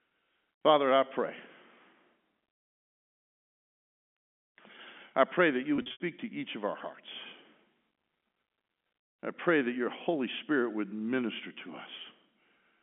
Father, I pray. I pray that you would speak to each of our hearts. I pray that your Holy Spirit would minister to us